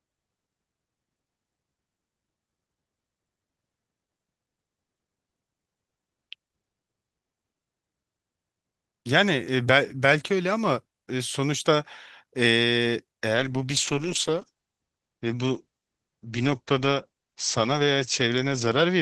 yani e, bel- belki öyle ama e, sonuçta Ee, eğer bu bir sorunsa ve bu bir noktada sana veya çevrene zarar